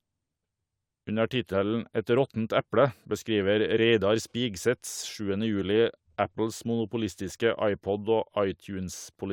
Under tittelen "Et råttent eple" beskriver Reidar Spigseth 7. juli Apples monopolistiske iPod- og iTunes-politikk.